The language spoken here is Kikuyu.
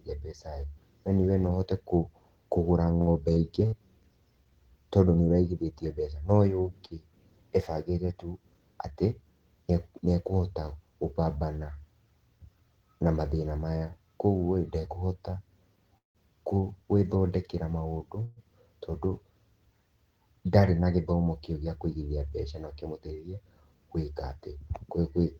ndaigĩthĩtie mbeca-ĩ yaani we no ũhote kũgũra ng'ombe ĩngĩ tondũ niũraigithĩtie mbeva no uyu ũngĩ ebangĩte tu atĩ nĩ ekũhota kũbambana na mathĩna maya kwa ũgũo ndekũhota gwĩthondekera maũndũ tondũ ndarĩ na gĩthomo kĩu gĩa kũigithia mbeca nokĩmũteithie gwĩka atĩ